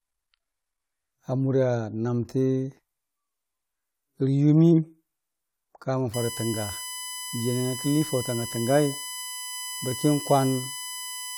amura nəmtə rə juunii kamən farə tənga. Jii a dəkki n'lii faʊtang a təngai bərki n'kwaanr